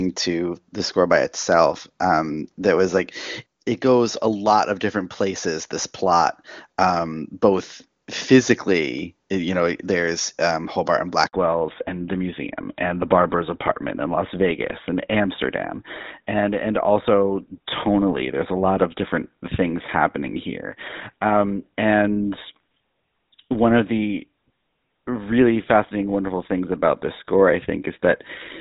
to the score by itself. Um, that was like it goes a lot of different places. This plot, um, both physically, you know, there's um Hobart and Blackwell's and the museum and the Barbour's apartment and Las Vegas and Amsterdam, and and also tonally, there's a lot of different things happening here, um, and one of the really fascinating, wonderful things about this score, I think, is that